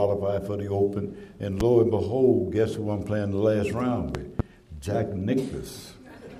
qualified for the Open, and lo and behold, guess who I'm playing the last round with? Jack Nicklaus.